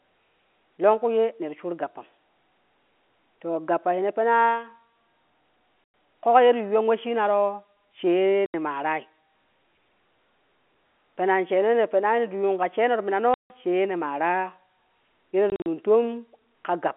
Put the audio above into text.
longku ye neti shur jappani, to gappa yene penaaa koko yeti yuyunro shee yene maarai penan sheeno yene ye ti yuun ka sheeno ti minano shee ne maara yene ti yuun toom ka gappa